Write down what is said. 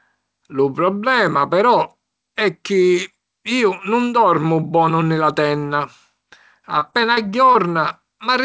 Lu problema, però, è chi iu non dormu bonu nni la tenna: appena agghiorna